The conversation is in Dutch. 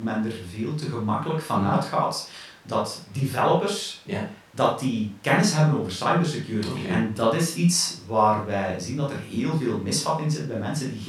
men er veel te gemakkelijk van mhm. uitgaat dat developers... Ja. Dat die kennis hebben over cybersecurity. En dat is iets waar wij zien dat er heel veel misvatting zit bij mensen die